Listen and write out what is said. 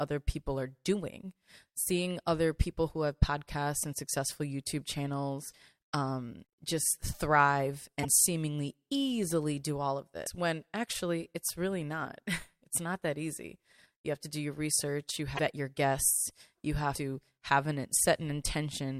other people are doing, seeing other people who have podcasts and successful YouTube channels um, just thrive and seemingly easily do all of this when actually it's really not. it's not that easy you have to do your research you have vet your guests you have to have an set an intention